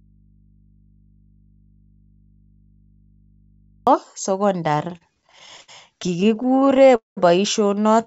secondary, kikikure boisionoto